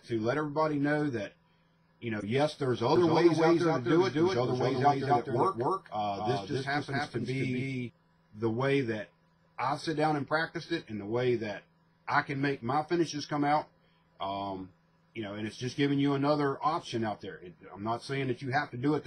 to let everybody know that, you know, yes, there's other ways out there to do it. There's other ways out there that work. Uh, this just happens to be the way that I sit down and practiced it and the way that I can make my finishes come out. Um, you know, and it's just giving you another option out there. It, I'm not saying that you have to do it